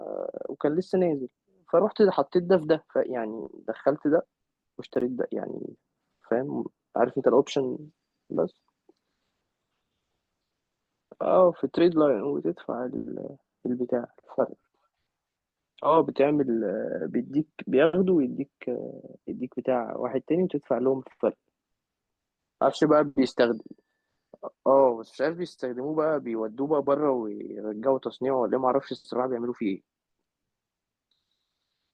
وكان لسه نازل فروحت حطيت ده في ده ف... يعني دخلت ده واشتريت ده يعني فاهم عارف انت الاوبشن بس اه في تريد لاين وتدفع ال- البتاع الفرق اه بتعمل آه، بيديك بياخده ويديك آه، يديك بتاع واحد تاني وتدفع لهم الفرق معرفش بقى بيستخدم اه بس مش عارف بيستخدموه بقى بيودوه بقى بره ويرجعوا تصنيعه ولا إيه، معرفش الصراحة بيعملوا فيه ايه